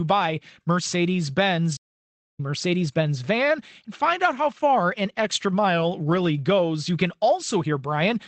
by Mercedes Benz. Mercedes Benz van and find out how far an extra mile really goes. You can also hear Brian